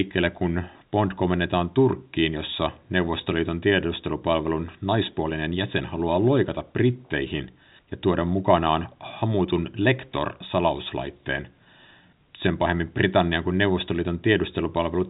liikkeelle, kun Bond komennetaan Turkkiin, jossa Neuvostoliiton tiedustelupalvelun naispuolinen jäsen haluaa loikata britteihin ja tuoda mukanaan hamutun lektor salauslaitteen Sen pahemmin Britannian kuin Neuvostoliiton tiedustelupalvelut